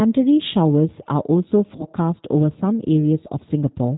thundery showers are also forecast over some areas of Singapore